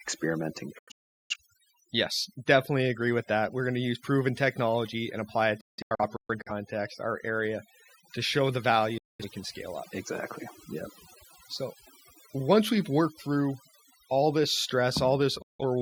experimenting from scratch. Yes, definitely agree with that. We're going to use proven technology and apply it to our operating context, our area to show the value we can scale up. Exactly. Yep. So once we've worked through all this stress, all this overwhelm